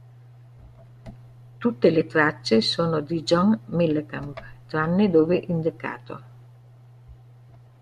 Tutte le tracce sono di John Mellencamp tranne dove indicato.